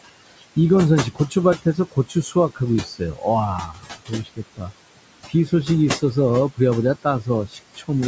이건선 씨, 고추밭에서 고추 수확하고 있어요. 와, 더우시겠다. 비 소식이 있어서 부랴부랴 따서 식초물에